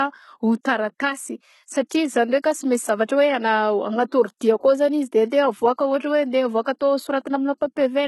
ho taratasy satria zany ndraika sy mainsy zavatra hoe agnao- agnaty ordi akao zany izy de andeha avaoka ôhatra hoe andeha avaoaka atao soratana amin'ny papier